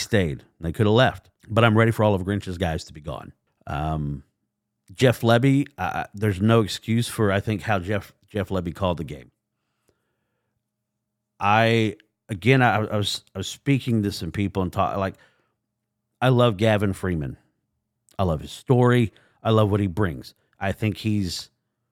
stayed. They could have left, but I'm ready for all of Grinch's guys to be gone. Um, Jeff Lebby, uh, there's no excuse for I think how Jeff Jeff Lebby called the game. I again, I, I was I was speaking to some people and talk like I love Gavin Freeman. I love his story. I love what he brings. I think he's